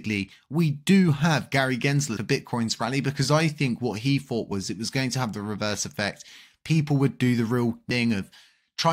we do have Gary Gensler for Bitcoin's rally because I think what he thought was it was going to have the reverse effect. People would do the real thing of trying